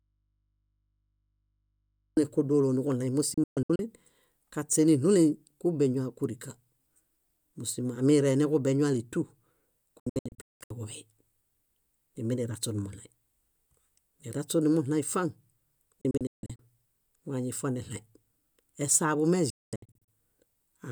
níɭulẽko dóolo niġulaĩ. Músimo ġáɭulen, kaśe níɭulen kubeñuwa kúriga. Músimo amirene ġubeñuwali tú, kuñaini presk kuḃey. Nímbe niraśu nimuɭaĩ, niraśu nimuɭaĩ faŋ, nímbe niɭen. Waañi ifo neɭaĩ, esaḃu meĵale.